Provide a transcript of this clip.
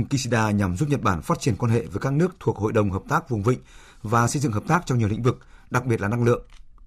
Kishida nhằm giúp Nhật Bản phát triển quan hệ với các nước thuộc Hội đồng Hợp tác Vùng Vịnh và xây dựng hợp tác trong nhiều lĩnh vực, đặc biệt là năng lượng.